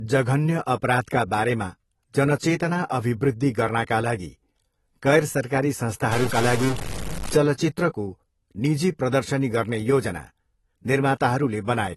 जघन्य अपराधका बारेमा जनचेतना अभिवृद्धि गर्नाका लागि गैरसरकारी संस्थाहरूका लागि चलचित्रको निजी प्रदर्शनी गर्ने योजना निर्माताहरूले बनाएका